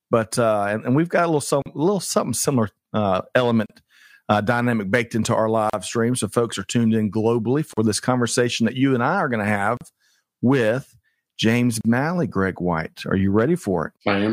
But uh, and, and we've got a little some little something similar uh, element uh, dynamic baked into our live stream, so folks are tuned in globally for this conversation that you and I are going to have with James Malley, Greg White. Are you ready for it? I am